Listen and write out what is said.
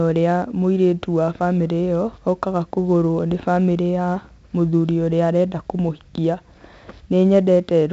ũrĩa mũirĩtu wa bamĩrĩ ĩyo okaga kũgũrwo nĩ bamĩrĩ ya mũthuri ũrĩa ũrenda kũmũhikia, nĩnyendete